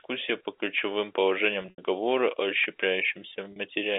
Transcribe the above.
дискуссии по ключевым положениям договора о расщепляющемся материале.